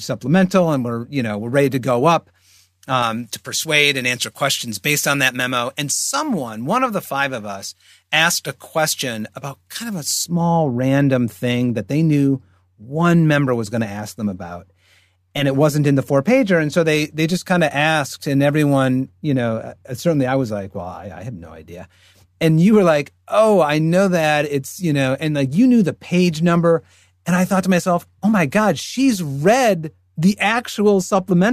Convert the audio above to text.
supplemental, and we're you know we're ready to go up um, to persuade and answer questions based on that memo. And someone, one of the five of us, asked a question about kind of a small random thing that they knew one member was going to ask them about and it wasn't in the four pager. And so they they just kind of asked, and everyone, you know, uh, certainly I was like, well, I, I have no idea. And you were like, oh, I know that it's you know, and like you knew the page number, and I thought to myself, oh my god, she's read the actual supplemental,